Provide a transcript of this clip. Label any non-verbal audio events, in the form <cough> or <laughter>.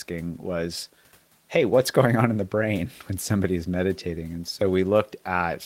asking was, "Hey, what's going on in the brain <laughs> when somebody is meditating?" And so we looked at